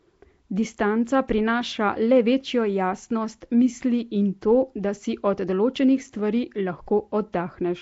Distanca prinaša le večjo jasnost misli in to, da si od določenih stvari lahko oddahneš.